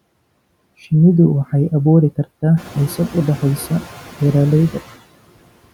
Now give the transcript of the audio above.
Shinnidu waxay abuuri kartaa xiisad u dhaxaysa beeralayda.